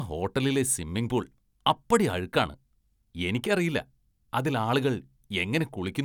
ഹോട്ടലിലെ സ്വിമ്മിങ്പൂള്‍ അപ്പടി അഴുക്കാണ്, എനിക്കറിയില്ല, അതില്‍ ആളുകള്‍ എങ്ങനെ കുളിക്കുന്നുവെന്ന്